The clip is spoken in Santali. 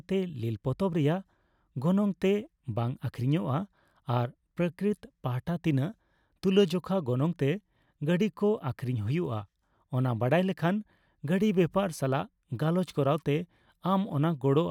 ᱞᱤᱞ ᱯᱚᱛᱚᱵ ᱨᱮᱭᱟᱜ ᱜᱚᱱᱚᱝᱛᱮ ᱵᱟᱝ ᱟᱹᱠᱷᱨᱤᱧᱚᱜᱼᱟ, ᱟᱨ ᱯᱨᱚᱠᱨᱤᱛ ᱯᱟᱦᱴᱟ ᱛᱤᱱᱟᱹᱜ ᱛᱩᱞᱟᱹᱡᱚᱠᱷᱟ ᱜᱚᱱᱚᱝᱛᱮ ᱜᱟᱺᱰᱤ ᱠᱚ ᱟᱹᱠᱷᱨᱤᱧ ᱦᱳᱭᱳᱜᱼᱟ ᱚᱱᱟ ᱵᱟᱰᱟᱭ ᱞᱮᱠᱷᱟᱱ ᱜᱟᱺᱰᱤ ᱵᱮᱯᱟᱨ ᱥᱟᱞᱟᱜ ᱜᱟᱞᱚᱪ ᱠᱚᱨᱟᱣᱛᱮ ᱟᱢ ᱚᱱᱟ ᱜᱚᱲ